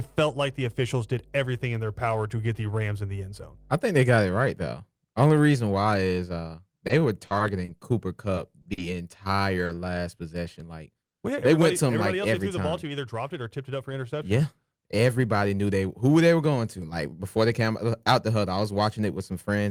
felt like the officials did everything in their power to get the Rams in the end zone. I think they got it right though. Only reason why is uh, they were targeting Cooper Kupp the entire last possession. Like well, yeah, they went to him like else every they threw time. the ball to either dropped it or tipped it up for interception. Yeah, everybody knew they who they were going to. Like before they came out the huddle, I was watching it with some friends